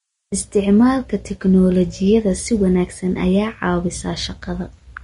Isticmaalka tignoolajiyada si wanaagsan ayaa caawisa shaqada.